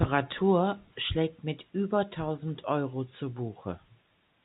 Reparatur schlägt mit über tausend Euro zu Buche.